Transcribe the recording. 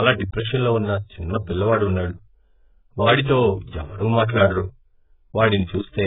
డిప్రెషన్లో ఉన్న చిన్న పిల్లవాడు ఉన్నాడు, వాడితో ఎవరూ మాట్లాడరు. వాడిని చూస్తే